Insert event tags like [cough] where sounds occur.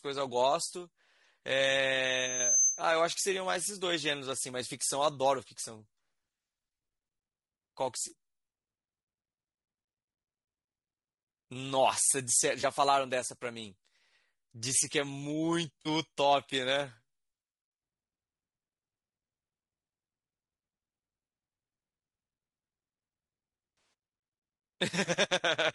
coisas eu gosto. É... Ah, eu acho que seriam mais esses dois gêneros, assim, mas ficção, eu adoro ficção. Qual que se... Nossa, disse- já falaram dessa pra mim. Disse que é muito top, né? [laughs]